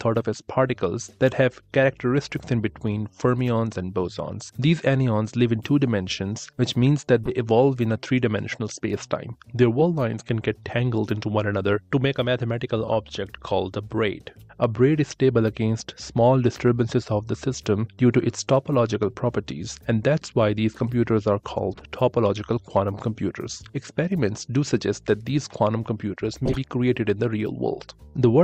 thought of as particles that have characteristics in between fermions and bosons. These anyons live in two dimensions, which means that they evolve in a three-dimensional spacetime. Their world lines can get tangled into one another to make a mathematical object called a braid. A braid is stable against small disturbances of the system due to its topological properties, and that's why these computers are called topological quantum computers. Experiments do suggest that these quantum computers may be created in the real world. The work